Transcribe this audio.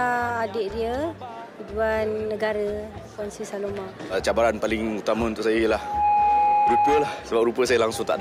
kisah adik dia tujuan negara Francis Saloma. Eh, cabaran paling utama untuk saya ialah rupa lah. Sebab rupa saya langsung tak